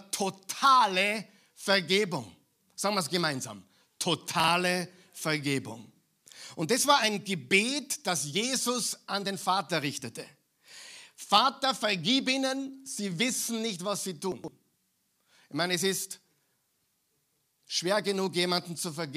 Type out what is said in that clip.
totale Vergebung? Sagen wir es gemeinsam. Totale Vergebung. Und das war ein Gebet, das Jesus an den Vater richtete. Vater, vergib ihnen, sie wissen nicht, was sie tun. Ich meine, es ist schwer genug, jemanden zu